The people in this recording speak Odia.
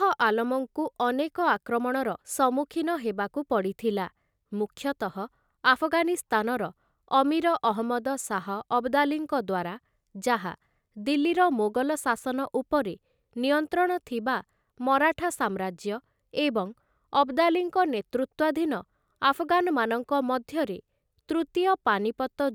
ଆଲମଙ୍କୁ ଅନେକ ଆକ୍ରମଣର ସମ୍ମୁଖୀନ ହେବାକୁ ପଡ଼ିଥିଲା, ମୁଖ୍ୟତଃ ଆଫଗାନିସ୍ତାନର ଅମୀର ଅହମ୍ମଦ ଶାହ ଅବଦାଲୀଙ୍କ ଦ୍ୱାରା, ଯାହା, ଦିଲ୍ଲୀର ମୋଗଲ ଶାସନ ଉପରେ ନିୟନ୍ତ୍ରଣ ଥିବା ମରାଠା ସାମ୍ରାଜ୍ୟ ଏବଂ ଅବଦାଲୀଙ୍କ ନେତୃତ୍ୱାଧୀନ ଆଫଗାନମାନଙ୍କ ମଧ୍ୟରେ ତୃତୀୟ ପାନିପତ